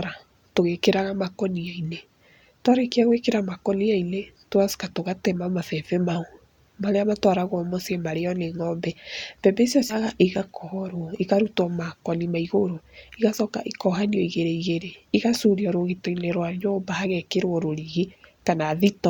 tũgĩkĩraga makoniainĩ twarĩkia gwĩkĩra makoniainĩ tũgacoka tũgatema mabembe mau marĩa matwaragwo mũciĩ marĩo nĩ ng'ombe mbembe icio cithiaga igakohorwo ikarutwa makoni ma igũrũ igacoka ikohanwa igĩrĩ igĩrĩ igacurwa rũgitoinĩ rwa nyũmba hahekĩrwo rũrigi kana thito